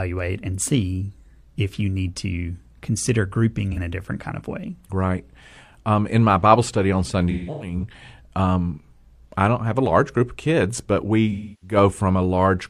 and see if you need to consider grouping in a different kind of way. Right. Um, in my Bible study on Sunday morning, um, I don't have a large group of kids, but we go from a large